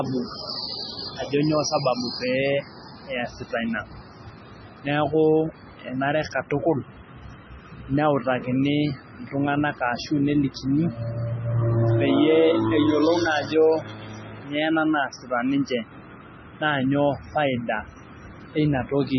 ajo nyoo sababu pee eesita ina. Neeku enare katukul, neutakini iltung'anak ashu nelikini, peyie eyiolou naajo nyoo ena naasita ninche na nyoo faida eina toki